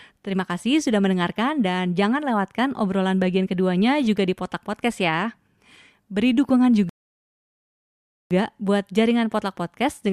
Terima kasih sudah mendengarkan dan jangan lewatkan obrolan bagian keduanya juga di Potluck Podcast ya. Beri dukungan juga buat jaringan Potluck Podcast